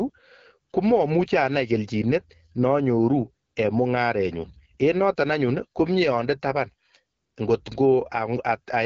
komamuchi anai kelchinet nanyoruun en mungarenyuun, en noto anyuun komnyee ande taban, ngotko